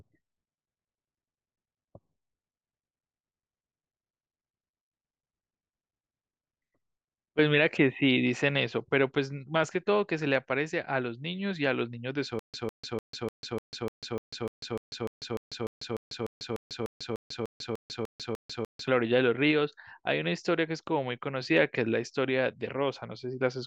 Pues mira que sí, dicen eso, pero pues más que todo que se le aparece a los niños y a los niños desobedientes, la orilla de los ríos. Hay una historia que es como muy conocida, que es la historia de Rosa, no sé si la has